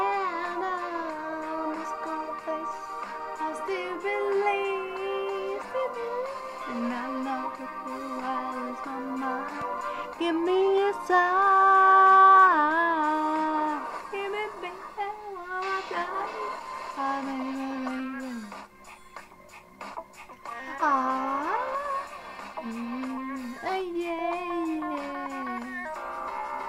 And I am must confess I still believe, still believe And I know that you are my mind Give me a sign